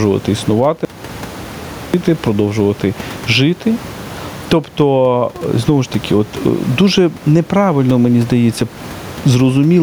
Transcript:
існувати, творити, продовжувати жити. Тобто, знову ж таки, от е, дуже неправильно, мені здається, зрозуміло,